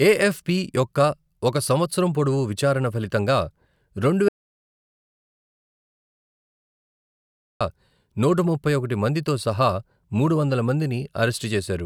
ఏ F P యొక్క ఒక సంవత్సరం పొడవు విచారణ ఫలితంగా రెండువేల నూట ముప్పై ఒకటి మందితో సహా మూడువందల మందిని అరెస్టు చేశారు.